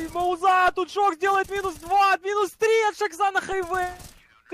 Мауза! Тут Шок делает минус 2, минус 3 от а Шакса на хайве!